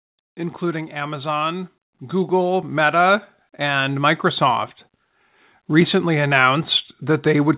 including Amazon, Google, Meta, and Microsoft, recently announced that they would cut